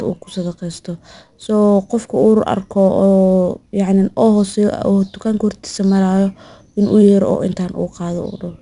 uu kusadaqesta oo gofka u rawo inu kuarko uu siyo gofka tukanka hortisa marayo inu uyero istan qato udoho,